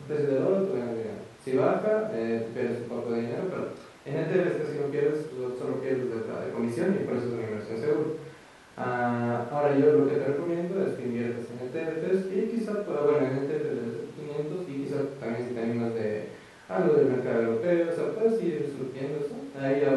el precio del oro, tú ganas dinero. Si baja, eh, tú pierdes un poco de dinero, pero en ETFs casi no pierdes, solo, solo pierdes la entrada de comisión y por eso es una inversión segura. Ah, ahora yo lo que te recomiendo es que inviertas en ETFs y quizá, pu- bueno, en ETFs del S and p quinientos y quizá también si te animas de algo del mercado europeo, o sea, puedes ir surtiendo eso, ahí ya